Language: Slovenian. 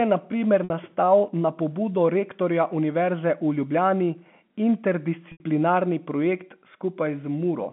na primer nastal na pobudo rektorja Univerze v Ljubljani interdisciplinarni projekt skupaj z Muro.